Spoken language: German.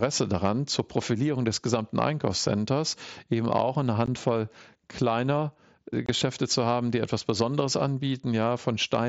Interesse daran, zur Profilierung des gesamten Einkaufscenters eben auch eine Handvoll kleiner äh, Geschäfte zu haben, die etwas Besonderes anbieten, ja, von